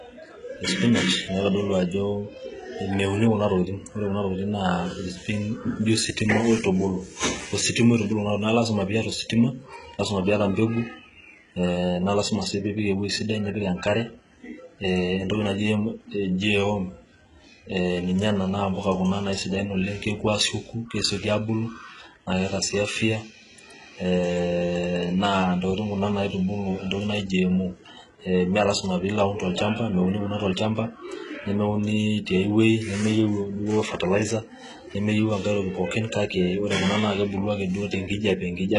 spinach naaitodolu ajo meuni kuna tokitin. ore kuna tokitin naa ijo ositima oitubulu. ositima oitubuu kuna tokitin naa lasima pee iyata ositima, lasima pee iyata mbegu. naa lasima sii pee ipik ewueji sidai, nipik enkare. entoki naji gmo ninye ena naa mpuka kuna sidain oleng, keku asioki, kesioki aabulu, naa keeta sii afya ee naa intokitin kuna naaitubulu entoki naji gmo. mme lasima pee ilo aun kuna tolchampa, meeuni kuna tolchampa, nemeuni tiae wueji, nemeyieu [csc]fertilize, nemeyieu enkae toki ake duooo pookin ore kuna naa kebulu ake te nkijiape, enkijiape